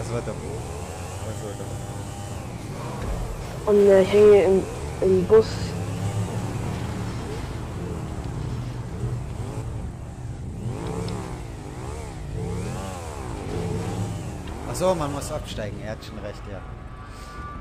weiter hoch. Und äh, ich hänge im, im Bus. Achso, man muss absteigen. Er hat schon recht, ja.